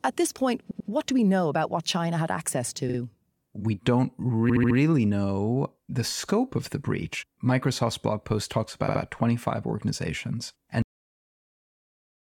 at this point, what do we know about what China had access to? we don't really know the scope of the breach. Microsoft's blog post talks about 25 organizations. And